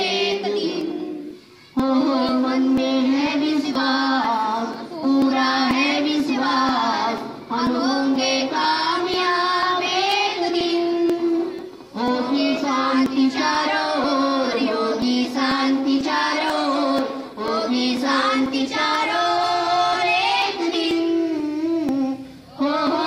मन में है विश्वास पूरा है विश्वास हम होंगे कामयाब एक दिन होगी शांति चारों ओर योगी शांति चारों ओर होगी शांति चारों